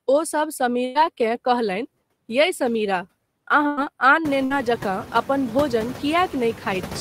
ओसभ समीराकेँ कहलनि, यै समीरा, अहाँ आन नेना जकाँ अपन भोजन किएक नहि खाइत